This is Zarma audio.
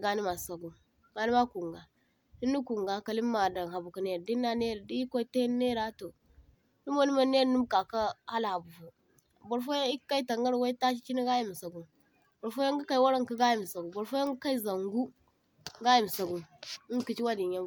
ga nima sagu ga nima kunga dinna kunga kallima dan habu ka naira dinna naira da ir’kwaitay ni naira toh dinmo nimaŋ naira nimaka ka hala habufo, burfoyaŋ e ga kay tangara e’waiytachi ga ga e ma sagu, burfoyyaŋ ga kay warankayaŋ ga e ma sagu, burfoyaŋ ga kay zaŋgu ga e ma sagu inga kachi wadinyan